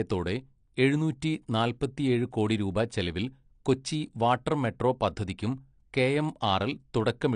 സഹായത്തോടെ ഏഴുനൂറ്റി നാല്പത്തിയേഴ് കോടി രൂപ ചെലവിൽ കൊച്ചി വാട്ടർ മെട്രോ പദ്ധതിക്കുo കെഎംആർഎൽ